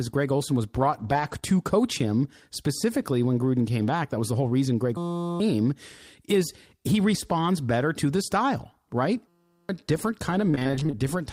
Greg Olson was brought back to coach him specifically when Gruden came back. That was the whole reason Greg came, is he responds better to the style, right? different, different kind of management, different